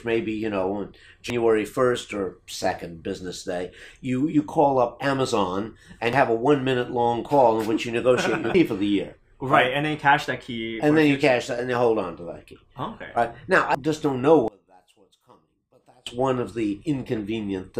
maybe you know on January first or second business day, you you call up Amazon and have a one minute long call in which you negotiate your key for the year. Right, and then cache that key. And then you cache that, and you hold on to that key. Okay. Right. Now, I don't just don't know whether that's what's coming, but that's one of the inconvenient